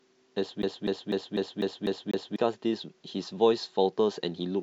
as we discuss this his voice falters and he looks